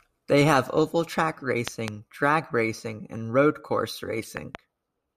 They have oval track racing, drag racing, and road course racing.